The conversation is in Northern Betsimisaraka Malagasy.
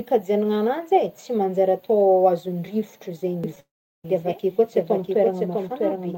hikajianagna ananjy e, tsy manjary atô ho azondrivotra zegny izy de avy ake koa tsy atao amy toeragna mafana be,